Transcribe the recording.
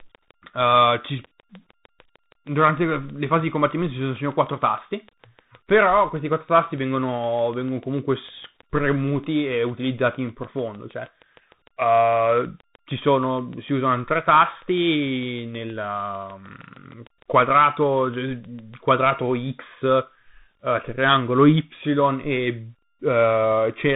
eh, ci, durante le fasi di combattimento ci sono, ci sono quattro tasti, però questi quattro tasti vengono, vengono comunque premuti e utilizzati in profondo, cioè Uh, sono, si usano tre tasti nel mm, quadrato, cioè, quadrato X, uh, triangolo Y e uh,